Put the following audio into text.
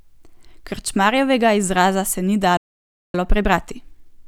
Krčmarjevega izraza se ni dalo prebrati.